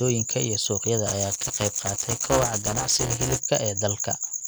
waddooyinka iyo suuqyada ayaa ka qayb qaatay kobaca ganacsiga hilibka ee dalka.